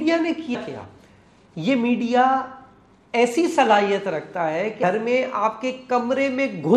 ने किया क्या ये मीडिया ऐसी सलाहियत रखता है कि घर में आपके कमरे में